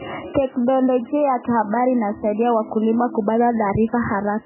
Teknolojia ya habari inasaidia wakulima kupata taarifa haraka.